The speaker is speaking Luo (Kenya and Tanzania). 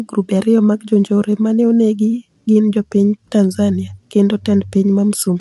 girube ariyo mag jonijore mani e oni egi ni e gini jopiniy ma tanizaniiakenido tenid piniy ma msumbiji